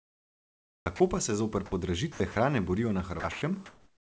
Kako pa se zoper podražitve hrane borijo na Hrvaškem?